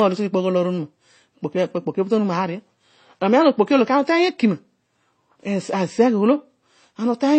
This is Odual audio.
roiy mo okpoki opobhō, okpoki onuma anaruo. Ana okpoki oolo kana uteiy ekima, ezegh oolo, ana uteiy